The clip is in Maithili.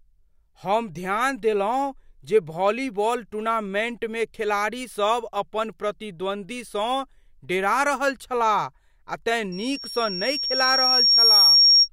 हम ध्यान देलहुँ जे वॉलीबॉल टूर्नामेंटमे खेलाड़ी सभ अपन प्रतिद्वन्द्वीसँ डेरा रहल छलाह आ तेँ नीकसँ नहि खेला रहल छलाह।